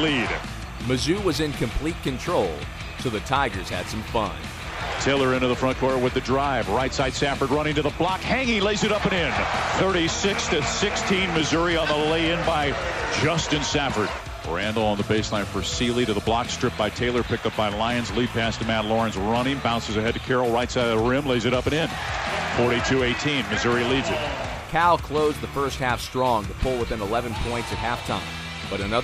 lead. Mizzou was in complete control, so the Tigers had some fun. Taylor into the front court with the drive. Right side Safford running to the block. Hangy lays it up and in. 36 to 16 Missouri on the lay in by Justin Safford. Randle on the baseline for Seely to the block strip by Taylor picked up by Lyons lead pass to Matt Lawrence running bounces ahead to Carroll right side of the rim lays it up and in 42-18 Missouri leads it Cal closed the first half strong to pull within 11 points at halftime but another